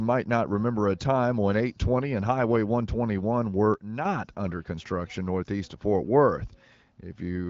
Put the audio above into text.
might not remember a time when 820 and Highway 121 were not under construction northeast of Fort Worth. If you